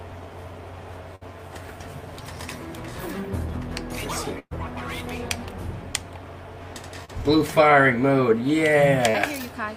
Blue firing mode, yeah. I hear you, Kai.